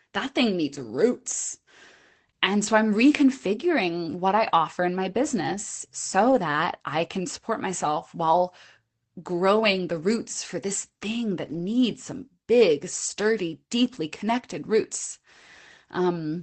That thing needs roots. And so I'm reconfiguring what I offer in my business so that I can support myself while growing the roots for this thing that needs some big, sturdy, deeply connected roots. Um,